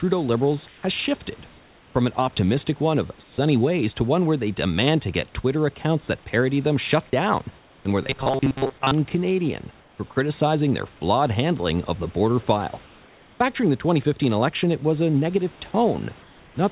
Trudeau Liberals has shifted from an optimistic one of sunny ways to one where they demand to get Twitter accounts that parody them shut down and where they call people un Canadian for criticizing their flawed handling of the border file. Back during the 2015 election, it was a negative tone not